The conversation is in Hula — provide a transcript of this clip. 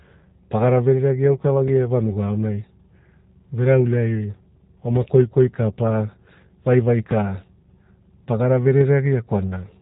pagaraverere agi auka vagia e vanuga aonai verauleai oma koikoi ka pa vaivai ka pagara verere agia kwalana